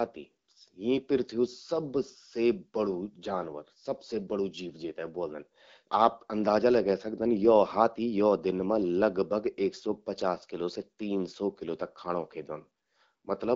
हाथी..यीं पृथ्व्यू सबसे बड़ु जानवर, सबसे बड़ु जीव जेते ब्वोल्दन। अंदाजा लगे सकदन कि यौ हाथी एक दिन मां लगभग एक सौ पचास किलो से तीन सौ किलो खांणों खे द्योंद। मतलब,